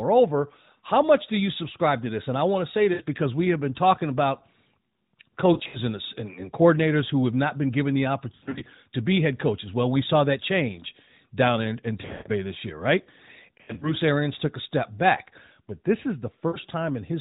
Moreover, how much do you subscribe to this? And I want to say this because we have been talking about coaches and, and, and, coordinators who have not been given the opportunity to be head coaches. Well, we saw that change down in, in Tampa Bay this year, right? and Bruce Arians took a step back. But this is the first time in his